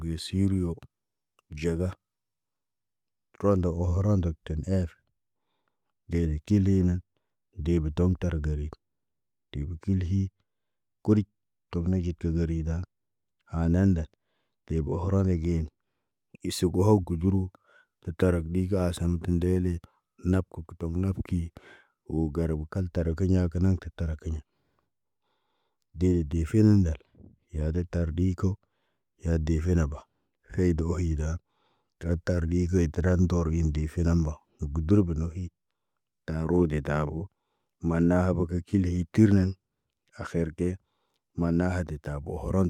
ge siriyo ɟaga. Roondo oho roondo tən ef. ɟeri kili nen, deb toŋg tar gerit. Deb kil hi, kuric, tog ne ɟe təgəri da. Haa nandal, deb oho rona ge. Isogo hok guduru, tə tarak ɗi ka asən ti ndele. Nab ko kə nab ki kiʄ. Wo garbo kal tarakiɲa, kənaŋg kə tarakiɲa. Dee de fendal, yaadə tar ɗii ko. Yaa de feneba. Kheydo iida, təraɗ tarɗi ka i tirar ndor in defe na mbo. Gudur gono iit, taaro de tabo. Maana habo kə kili tirnin. Akher ke, maana hade tabo horondək,